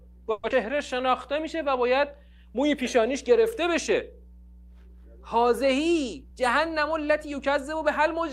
با چهره شناخته میشه و باید موی پیشانیش گرفته بشه حاضهی جهنم التی یکذب به حل